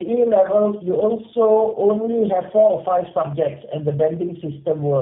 the A levels you also only have four or five subjects and the banding system